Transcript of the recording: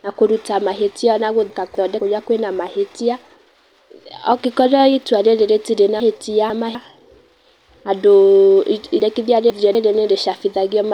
na kũruta mahitia na gũthondeka kũrĩa kwĩna mahĩtia, angĩkorwo itua rĩrĩ rĩtire na mahĩtia, andũ rĩendekithia rĩrĩ nĩrĩcabithagio